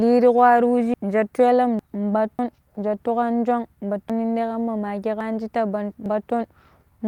li tuku arr wuji jattu yalam ɓatton jattu kan shọng battun nin de kamma maggi anchitta ba-battun